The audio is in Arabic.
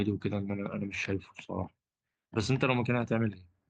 وكده ان انا انا مش شايفه بصراحه بس انت لو مكانها هتعمل ايه